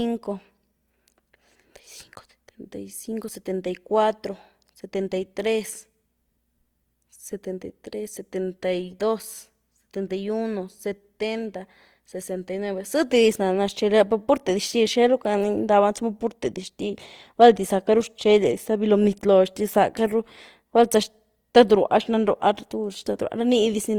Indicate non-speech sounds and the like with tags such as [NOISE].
cinco, [NOISE] setenta y cinco, setentay cuatro, setenta y tres, setenta y tres, setenta y dos, setenta y uno, setenta, sesenta y nueve, zëty diz ná na, rtxelia, per purte dixtil, rtxel ruca ni gyndabá per numá púrte dixtil, vál dixza queity rú rtxeldia, biló bnity xtizáh, queity rúh, vál za xtad-róah, xnán-róah, tugul xhtad róah, ra ni diz ní